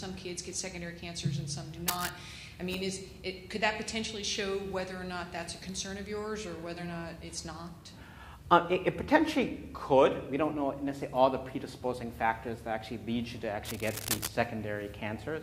some kids get secondary cancers and some do not. I mean, is it, could that potentially show whether or not that's a concern of yours or whether or not it's not? Uh, it, it, potentially could. We don't know necessarily all the predisposing factors that actually lead you to actually get these secondary cancers.